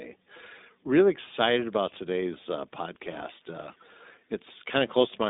Really excited about today's uh, podcast. Uh, it's kind of close to my